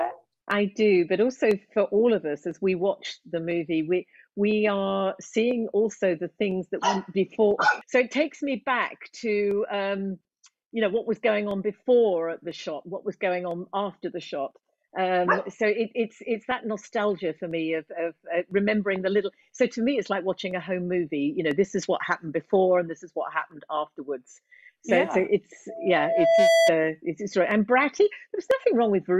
it i do but also for all of us as we watch the movie we we are seeing also the things that went before so it takes me back to um, you know what was going on before the shot what was going on after the shot um, so it, it's it's that nostalgia for me of, of uh, remembering the little. So to me, it's like watching a home movie. You know, this is what happened before, and this is what happened afterwards. So, yeah. so it's yeah, it is uh, it is right. And bratty, there was nothing wrong with